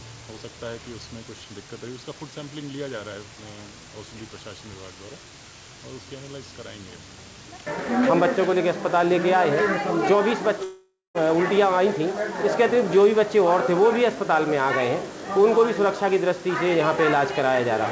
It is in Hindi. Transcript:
हो सकता है कि उसमें कुछ दिक्कत आई उसका फूड सैम्पलिंग लिया जा रहा है औषधि प्रशासन विभाग द्वारा और उसकी एनालाइज कराएंगे हम बच्चों को लेकर अस्पताल लेके आए हैं चौबीस बच्चों उल्टियाँ आई थी इसके अतिरिक्त जो भी बच्चे और थे वो भी अस्पताल में आ गए हैं उनको भी सुरक्षा की दृष्टि से यहाँ पे इलाज कराया जा रहा